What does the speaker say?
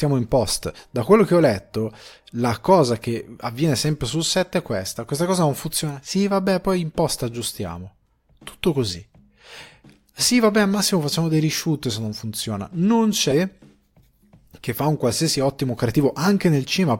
in post. Da quello che ho letto, la cosa che avviene sempre sul set è questa. Questa cosa non funziona. Sì, vabbè, poi in post aggiustiamo. Tutto così. Sì, vabbè, al massimo facciamo dei reshoot se non funziona. Non c'è monte che fa un qualsiasi ottimo creativo anche nel cinema,